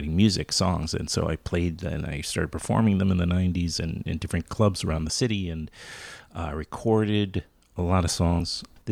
music, songs. And so I played and I started performing them in the 90s and in different clubs around the city and uh, recorded a lot of songs. This